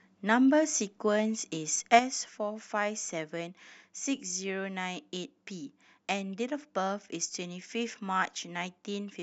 number sequence is S four five seven six zero nine eight P and date of birth is twenty five March nineteen